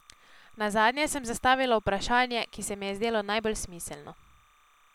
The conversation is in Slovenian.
Nazadnje sem zastavila vprašanje, ki se mi je zdelo najbolj smiselno.